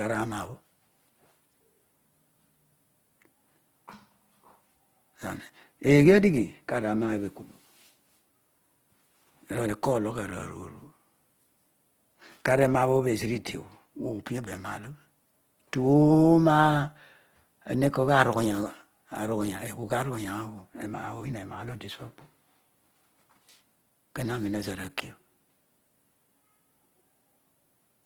tara nabho ananini eghe adighi kara ana obho ekiin? Irol ikui aruru karaena obho bho ezi udio bho too na edinekoo igha narughuya ebugh arughu ya obho onyi enado diuo kana ni ezo olo aruaken